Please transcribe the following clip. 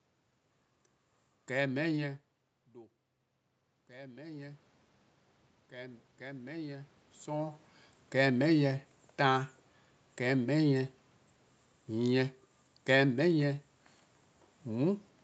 :meheh'nyieh :due', :kehehn', :meheh'nyieh 'sororn', :kehehn', :meheh'nyieh taan, :kehehn', :meheh'nyieh nyieh, :kehehn', :meheh'nyieh :mm',